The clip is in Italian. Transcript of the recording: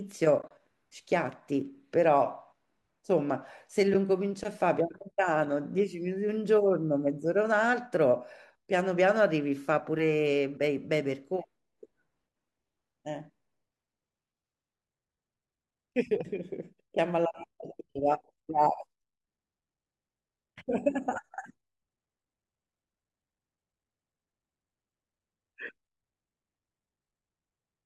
all'inizio, schiatti, però, insomma, se lo incominci a fare piano piano, 10 minuti un giorno, mezz'ora un altro, piano piano arrivi a fare pure bei, bei percorsi. eh. Chiama la cattiva, dai.